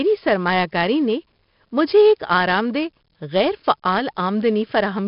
سرمایہ کاری نے مجھے ایک آرام دہ غیر فعال آمدنی فراہم